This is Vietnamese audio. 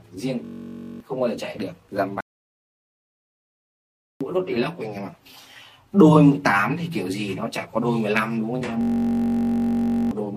riêng không bao giờ chạy được dầm ba mỗi lốt đi lốc anh em ạ à. đôi 18 thì kiểu gì nó chẳng có đôi 15 đúng không anh em có đôi